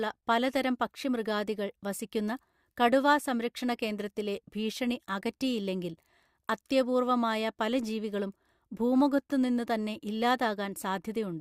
പലതരം പക്ഷി മൃഗാദികൾ വസിക്കുന്ന കടുവാ സംരക്ഷണ കേന്ദ്രത്തിലെ ഭീഷണി അകറ്റിയില്ലെങ്കിൽ അത്യപൂർവമായ പല ജീവികളും ഭൂമുഖത്തു നിന്ന് തന്നെ ഇല്ലാതാകാൻ സാധ്യതയുണ്ട്